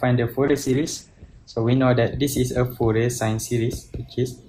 find the Fourier series so we know that this is a Fourier sine series which is